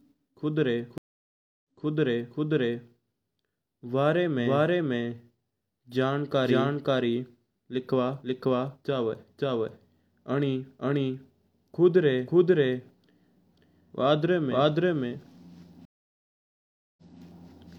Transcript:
खुद री बारे मैं जानकारी लिखबू आणी चावी है। वद्रा मायी